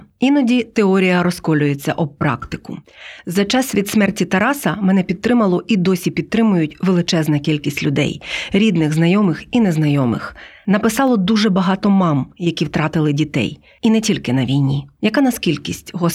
Іноді теорія розколюється об практику. За час від смерті Тараса мене підтримало і досі підтримують величезна кількість людей, рідних, знайомих і незнайомих написало дуже багато мам, які втратили дітей, і не тільки на війні. Яка нас